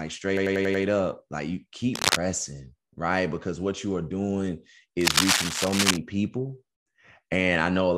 straight up, like you keep pressing, right? Because what you are doing is reaching so many people. And I know a